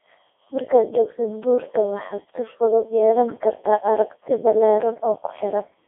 Markaad joogtid buurta, waxaad si fudud u yeelan kartaa aragti ballaaran oo ku xeeran.